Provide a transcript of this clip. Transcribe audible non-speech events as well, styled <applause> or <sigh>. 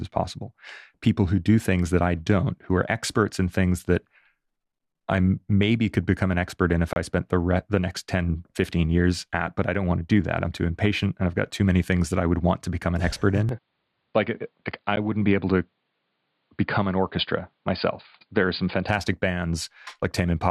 as possible people who do things that i don't who are experts in things that i maybe could become an expert in if i spent the re- the next 10 15 years at but i don't want to do that i'm too impatient and i've got too many things that i would want to become an expert in <laughs> like, like i wouldn't be able to become an orchestra myself there are some fantastic bands like tame